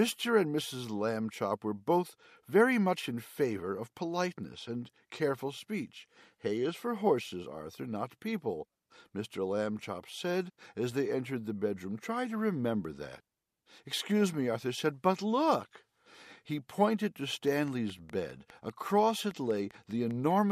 Mr. and Mrs. Lambchop were both very much in favor of politeness and careful speech. Hay is for horses, Arthur, not people, Mr. Lambchop said as they entered the bedroom. Try to remember that. Excuse me, Arthur said, but look! He pointed to Stanley's bed. Across it lay the enormous